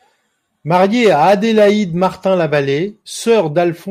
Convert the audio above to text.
Marié à Adélaïde Martin-Lavallée, sœur d'Alphonse